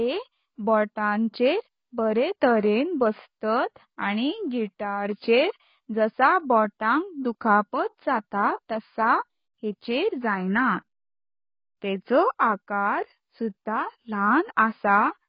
तें बोटांवर बरें तरीं बसत आठा आणि गिटार चेर जसां बोटांक दुःखापात जातां तसां हेचेर जैंनां। तेंचो आकार सुध्दा पुढें आस